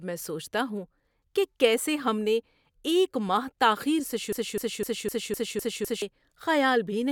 میں سوچتا ہوں کہ کیسے ہم نے ایک ماہ تاخیر سے شروعات یہ خیال بھی